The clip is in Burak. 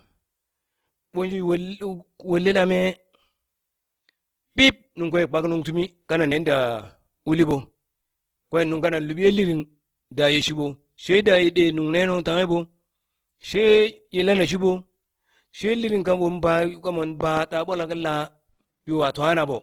ɓon shi wol kn wolena me pip nungkwe kpak nung tumi kana neen da uli ɓo kwen nungka nan luɓi ye liring daye shiɓo she daye ɗe nungne nuŋ tanghe ɓo she ye lana shiɓo she liring kaɓon baa ka mon baa ta ɓwalak yowa twana ɓo